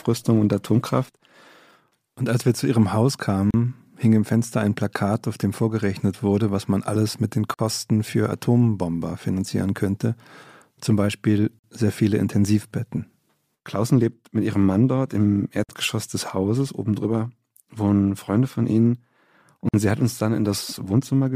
Aufrüstung und Atomkraft. Und als wir zu ihrem Haus kamen, hing im Fenster ein Plakat, auf dem vorgerechnet wurde, was man alles mit den Kosten für Atombomber finanzieren könnte, zum Beispiel sehr viele Intensivbetten. Klausen lebt mit ihrem Mann dort im Erdgeschoss des Hauses, oben drüber wohnen Freunde von ihnen und sie hat uns dann in das Wohnzimmer